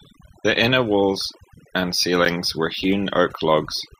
The inner walls and ceilings were hewn oak logs,